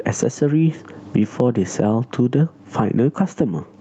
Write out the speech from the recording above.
accessory before they sell to the final customer